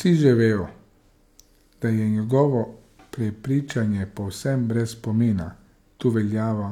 vsi že vejo, da je njegovo prepričanje povsem brez pomena, tu veljajo